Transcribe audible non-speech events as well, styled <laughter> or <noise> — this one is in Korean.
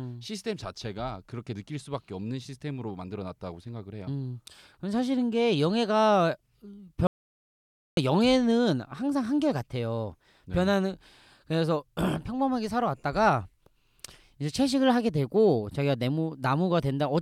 음. 시스템 자체가 그렇게 느낄 수밖에 없는 시스템으로 만들어놨다고 생각을 해요. 음. 사실은게 영애가 그러니까 영애는 항상 한결 같아요. 네. 변화는 그래서 <clears throat> 평범하게 살아왔다가 이제 채식을 하게 되고 자기가 내무, 나무가 된다